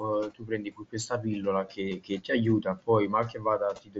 eh, tu prendi qui questa pillola che, che ti aiuta, poi mal che vada ti